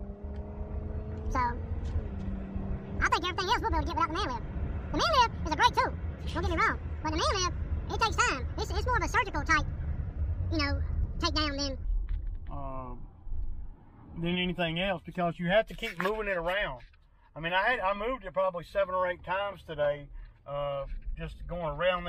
So I think everything else we'll be able to get without the man lift. The man lift is a great tool. Don't get me wrong. But the man lift, it takes time. It's, it's more of a surgical type, you know, take down than uh, than anything else because you have to keep moving it around. I mean, I had I moved it probably seven or eight times today, uh, just going around